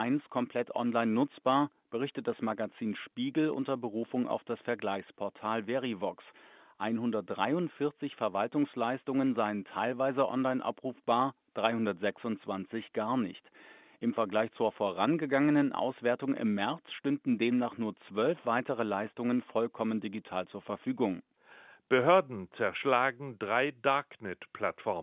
komplett online nutzbar, berichtet das Magazin Spiegel unter Berufung auf das Vergleichsportal Verivox. 143 Verwaltungsleistungen seien teilweise online abrufbar, 326 gar nicht. Im Vergleich zur vorangegangenen Auswertung im März stünden demnach nur zwölf weitere Leistungen vollkommen digital zur Verfügung. Behörden zerschlagen drei Darknet-Plattformen.